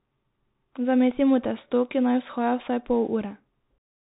Zamesimo testo, ki naj vzhaja vsaj pol ure.